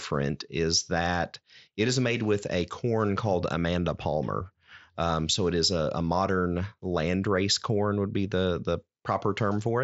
different is that it is made with a corn called Amanda Palmer. Um, so it is a, a, modern landrace corn would be the the proper term for